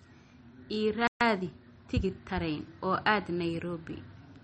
ii raadi tigidh tareen oo aad nairobi